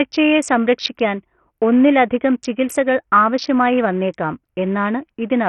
കാഴ്ചയെ സംരക്ഷിക്കാൻ ഒന്നിലധികം ചികിത്സകൾ ആവശ്യമായി വന്നേക്കാം എന്നാണ് ഇതിനർത്ഥം.